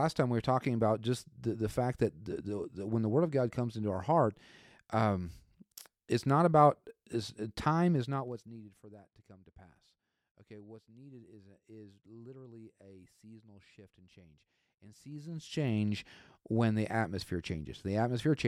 last time we were talking about just the, the fact that the, the, the, when the Word of God comes into our heart, um, it's not about it's, uh, time is not what's needed for that to come to pass. Okay, what's needed is a, is literally a seasonal shift and change, and seasons change when the atmosphere changes. The atmosphere